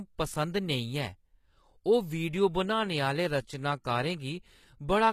पसंद नेईं ऐ। ओह् वीडियो बनाने आह्‌ले रचनाकारें गी बड़ा